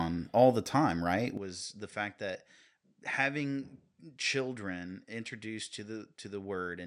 on all the time, right? Was the fact that having children introduced to the to the word